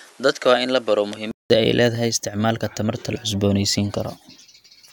Dadka waa in la baro muhiimadda ay leedahay isticmaalka tamarta la cusboonaysiin karo.